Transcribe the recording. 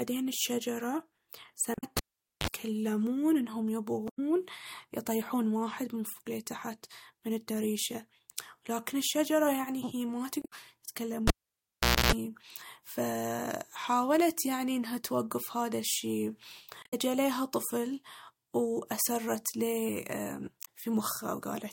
وبعدين الشجرة سمعتهم يتكلمون إنهم يبغون يطيحون واحد من فوق لي تحت من الدريشة. ولكن الشجرة يعني هي ما تقدر تتكلم ثاني، فحاولت يعني إنها توقف هذا الشي. فجا ليها طفل وأسرت ليه أمم في مخه وقالت